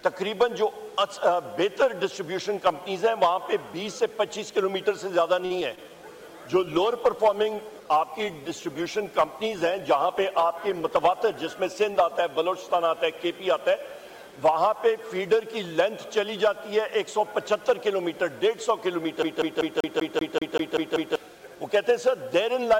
तकरीबन जो बेहतर डिस्ट्रीब्यूशन कंपनीज हैं वहाँ पे 20 से 25 किलोमीटर से ज़्यादा नहीं है जो लोअर परफॉर्मिंग आपकी डिस्ट्रीब्यूशन कंपनीज हैं जहाँ पे आपके मुतवातर जिसमें सिंध आता है बलोचिस्तान आता है केपी आता है वहां पे फीडर की लेंथ चली जाती है 175 किलोमीटर 150 किलोमीटर वो कहते हैं सर देर इन